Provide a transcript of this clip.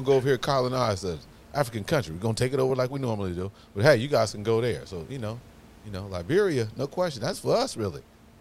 go over here colonize the African country. We're gonna take it over like we normally do. But hey, you guys can go there. So you know you know, Liberia, no question. That's for us, really.